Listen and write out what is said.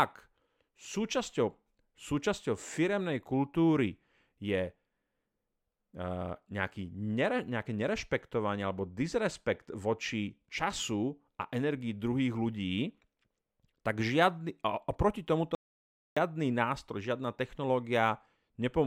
ak súčasťou, súčasťou firemnej kultúry je Uh, nejaký nere, nejaké nerešpektovanie alebo disrespekt voči času a energii druhých ľudí, tak žiadny, a, a proti tomuto žiadny nástroj, žiadna technológia nepomôže